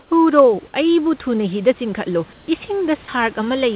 ꯊꯨꯔꯣ, ꯑꯩꯕꯨ ꯊꯨꯅ ꯍꯤꯗ ꯆꯤꯡꯈꯠꯂꯣ, ꯏꯁꯤꯡꯗ ꯁꯥꯔꯛ ꯑꯃ